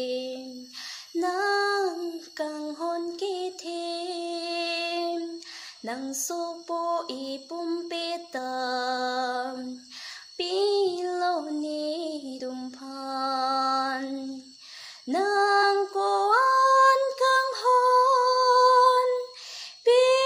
nang cần hôn kia thì nang su po i pum pe tam